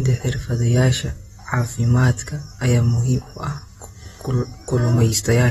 xirfadlayaasha caafimaadka ayaa muhiim u ah kalumeystayasha.